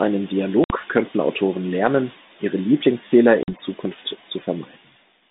einem Dialog könnten Autoren lernen, ihre Lieblingsfehler in Zukunft zu vermeiden.